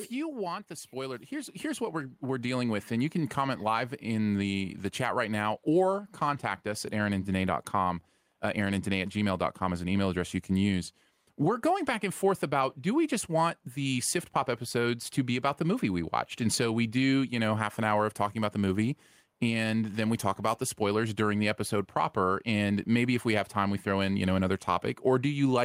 it, you want the spoiler, here's here's what we're we're dealing with, and you can comment live in the the chat right now, or contact us at aaronanddenay.com, uh, aaronanddenay at gmail.com is an email address you can use. We're going back and forth about do we just want the Sift Pop episodes to be about the movie we watched, and so we do you know half an hour of talking about the movie, and then we talk about the spoilers during the episode proper and maybe if we have time we throw in you know another topic or do you like